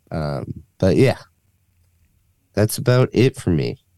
Um, but yeah, that's about it for me.